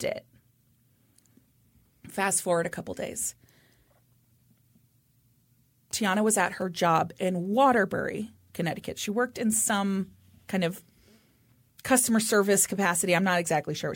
it. Fast forward a couple days. Tiana was at her job in Waterbury, Connecticut. She worked in some kind of customer service capacity. I'm not exactly sure what